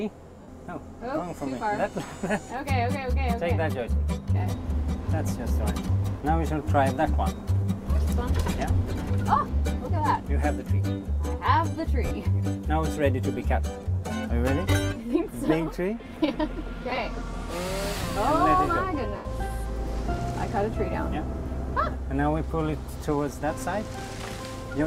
No, Oops, wrong for me. That, okay, okay, okay. Take okay. that, joystick. Okay. That's just right. Now we shall try that one have the tree. I have the tree. Now it's ready to be cut. Are you ready? I think so. Big tree? yeah. Okay. Oh my go. goodness. I cut a tree down. Yeah. And now we pull it towards that side. Your